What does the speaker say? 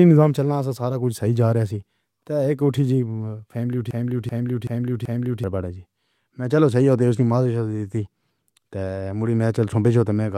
نظام چلنا سا، سارا کجھ صحیح جا رہا تھا۔ اک اُٹھی جی فیملی اُٹھی گڑبڑ ہے جی۔ میں چلو صحیح ہو تیری ماں دے دیتی۔ مڑی میں چلوں گا تاں میں